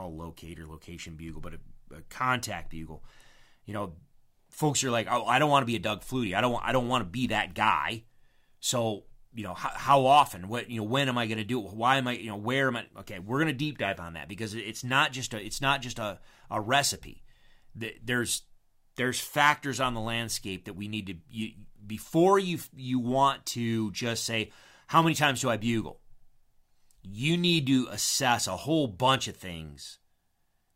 call locate or location bugle, but a, a contact bugle, you know, folks are like, oh, I don't want to be a Doug Flutie. I don't I don't want to be that guy. So you know how, how often what you know when am i going to do it why am i you know where am i okay we're going to deep dive on that because it's not just a it's not just a, a recipe there's there's factors on the landscape that we need to you, before you you want to just say how many times do i bugle you need to assess a whole bunch of things